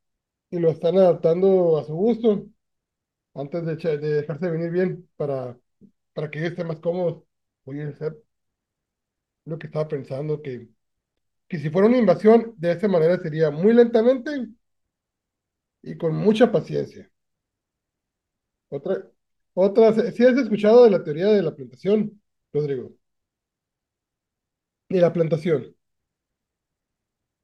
y lo están adaptando a su gusto antes de, echa- de dejarse venir bien para, para que ellos estén más cómodos. Oye, es lo que estaba pensando, que, que si fuera una invasión, de esta manera sería muy lentamente y con mucha paciencia. Otra, otra, si has escuchado de la teoría de la plantación, Rodrigo? De la plantación,